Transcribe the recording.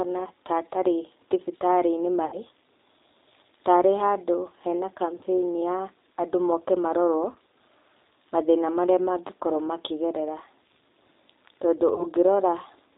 ta atarĩ thibitarĩ-inĩ marĩ, tarĩ handũ hena campaign andũ moke marorwo mathĩna marĩa mangĩkorwo makĩgerera. Tondũ ũngĩrora